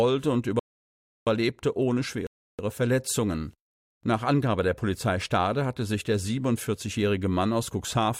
und überlebte ohne schwere Verletzungen. Nach Angabe der Polizei Stade hatte sich der 47-jährige Mann aus Cuxhaven